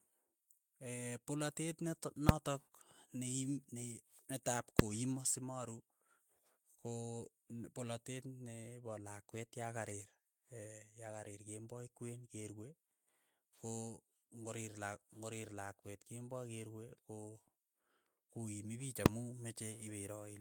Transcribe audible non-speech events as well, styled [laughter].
[hesitation] polatet netok notok ne iim ne natap koimo simaru ko polatet ne polakwet ya karir [hesitation] ya karir kemboi kwen kerue, ko ng'orir lak ng'orir lakwet kemboi kerue ko koimi piich amu meche iwero